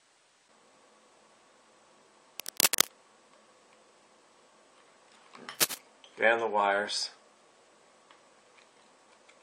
down the wires.